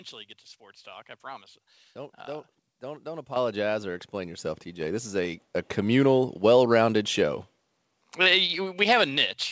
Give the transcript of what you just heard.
eventually get to sports talk. I promise. Don't uh, don't uh, don't don't apologize or explain yourself, TJ. This is a, a communal, well-rounded show. We have a niche.